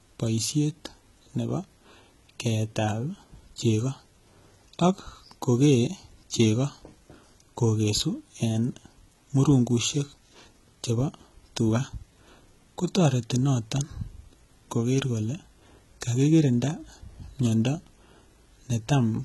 boisyet nebo keetab chego ak kogee chego kokesu en murungusiek chebo tuga kotoreti noton koger kole kakirinda miondo netam